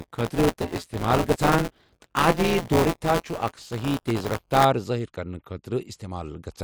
خٲطرٕ تہِ استعمال گژھان تہٕ آدی دھوریتھا چھُ اکھ سَہی تیز رفتار ظٲہر کرنہٕ خٲطرٕ استعمال